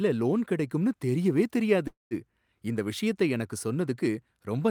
Loan கிடைக்கும்னு தெரியவே தெரியாது. இந்த விஷயத்தை எனக்கு சொன்னதுக்கு ரொம்ப